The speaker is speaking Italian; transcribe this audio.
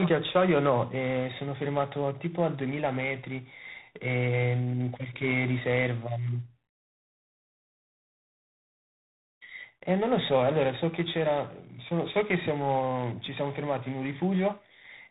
ghiacciaio no, eh, sono fermato tipo a 2000 metri eh, in qualche riserva. E non lo so, allora so che c'era, so, so che siamo, ci siamo fermati in un rifugio